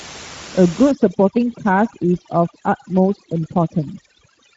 a good supporting cast is of utmost importance